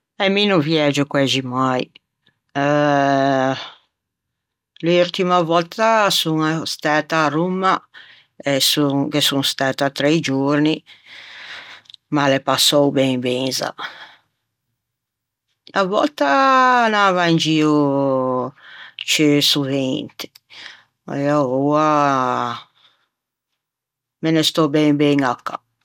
E mi no viægio quæxi mai, l'urtima vòtta son stæta à Romma e son ghe son stæta trei giorni ma l'é passou ben ben za. Unna vòtta anava in gio ciù sovente e oua me ne stò ben ben à cà.